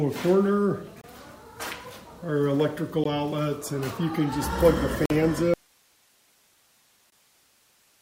corner or electrical outlets and if you can just plug the fans in